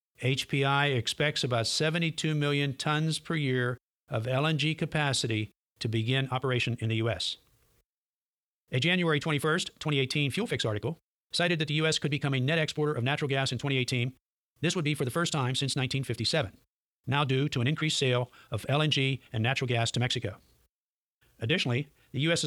HPI expects about 72 million tons per year of LNG capacity to begin operation in the U.S. A January 21, 2018 Fuel Fix article cited that the U.S. could become a net exporter of natural gas in 2018. This would be for the first time since 1957 now due to an increased sale of LNG and natural gas to Mexico. Additionally, the U.S. is